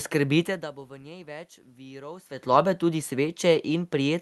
Poskrbite, da bo v njej več virov svetlobe, tudi sveče, in prijetno